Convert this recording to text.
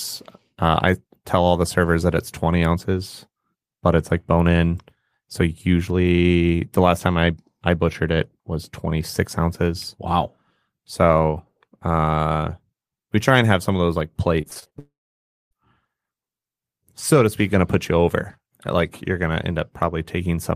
uh, I tell all the servers that it's 20 ounces, but it's like bone in. So usually the last time I, I butchered it was 26 ounces. Wow. So, uh, we try and have some of those like plates so to speak, going to put you over like you're going to end up probably taking some